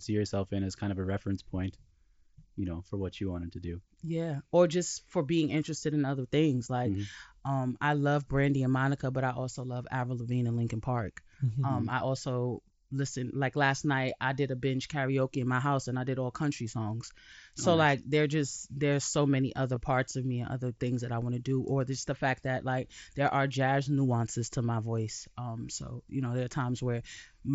see yourself in as kind of a reference point you know, for what you wanted to do. Yeah. Or just for being interested in other things. Like, mm-hmm. um, I love Brandy and Monica, but I also love Avril Lavigne and Linkin Park. Mm-hmm. Um, I also listen, like last night, I did a binge karaoke in my house and I did all country songs. So, oh, nice. like, there just, there's so many other parts of me and other things that I want to do. Or just the fact that, like, there are jazz nuances to my voice. Um, so, you know, there are times where